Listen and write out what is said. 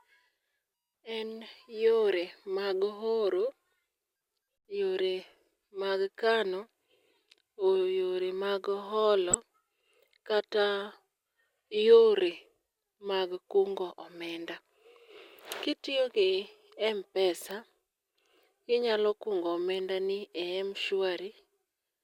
en yore mag oro, yore mag kano oyore mag olo, kata yore mag kungo omenda. Kitiyo gi mpesa , inyalo kungo omenda ni e m-shwari